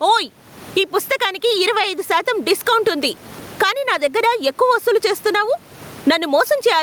ఓయ్! ఈ పుస్తకానికి ఇరవై ఐదు శాతం డిస్కౌంట్ ఉంది కానీ నా దగ్గర ఎక్కువ వసూలు చేస్తున్నావు. నన్ను మోసం